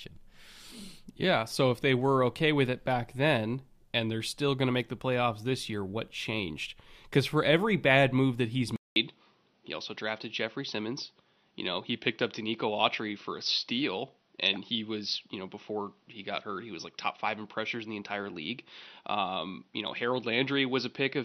Yeah. So if they were okay with it back then and they're still going to make the playoffs this year, what changed? Because for every bad move that he's made, he also drafted Jeffery Simmons. You know, he picked up Denico Autry for a steal, and he was, you know, before he got hurt, he was like top five in pressures in the entire league. Um, you know, Harold Landry was a pick of